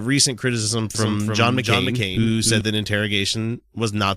recent criticism from John McCain, who said that interrogation was not